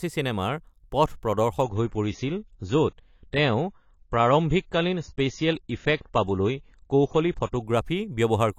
চিনেমাৰ পথ প্ৰদৰ্শক হৈ পৰিছিল য’ত তেওঁ প্ৰাৰম্ভিককালীন স্পেচিয়েল ইফেক্ট পাবলৈ কৌশলী ফটোগ্ৰাফী ব্যৱহাৰ